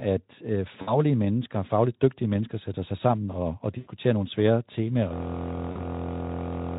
at øh, faglige mennesker, fagligt dygtige mennesker sætter sig sammen og, og diskuterer nogle svære temaer, og de